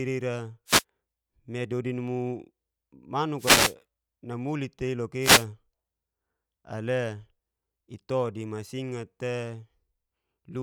i'rira me dodi numu manuk'a namuli tei loka ira ile ito di masingat te, ilu